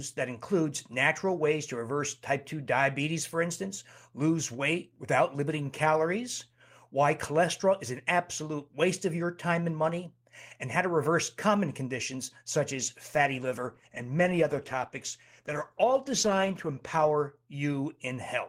that includes natural ways to reverse type 2 diabetes, for instance, lose weight without limiting calories, why cholesterol is an absolute waste of your time and money, and how to reverse common conditions such as fatty liver and many other topics that are all designed to empower you in health.